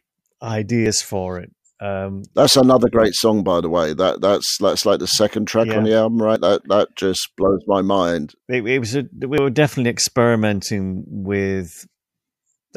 ideas for it. Um, that's another great song, by the way. That that's that's like the mm, second track yeah. on the album, right? That that just blows my mind. It, it was a, we were definitely experimenting with.